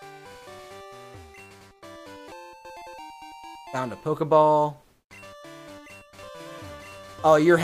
Found a Pokeball. Oh, you're